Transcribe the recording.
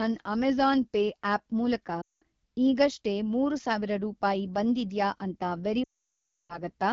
ನನ್‌ Amazon pay app ಮೂಲ್ಕ ಈಗಷ್ಟೇ ಮೂರು ಸಾವಿರ ರೂಪಾಯಿ ಬಂದಿದ್ಯಾ ಅಂತ ವೆರಿಫೈ಼ ಮಾಡಕ್ಕಾಗತ್ತಾ?